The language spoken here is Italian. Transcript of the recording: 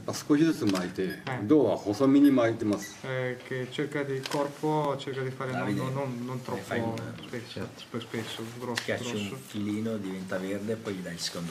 Che cerca di corpo, cerca di fare ah, non, non, non eh, troppo spesso, certo. spesso, grosso. Schiacci un filino, diventa verde e poi gli dai il secondo